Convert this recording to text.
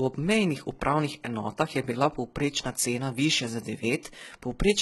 V obmejnih upravnih enotah je bila povprečna cena višja za devet, povprečna